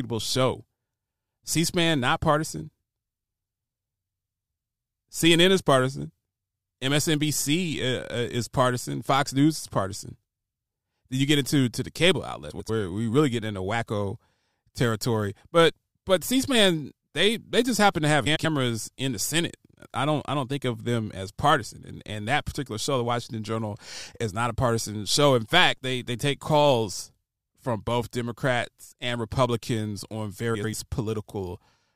show. C-SPAN not partisan. CNN is partisan. MSNBC uh, uh, is partisan. Fox News is partisan. Then you get into to the cable outlets where we really get into wacko territory. But but C-SPAN they they just happen to have cameras in the Senate I don't I don't think of them as partisan. And and that particular show, the Washington Journal, is not a partisan show. In fact, they they take calls from both Democrats and Republicans on various political